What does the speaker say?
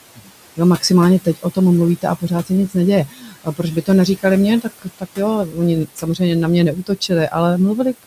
Mhm. Jo, maximálně teď o tom mluvíte a pořád se nic neděje. A proč by to neříkali mě? Tak, tak jo, oni samozřejmě na mě neútočili, ale mluvili k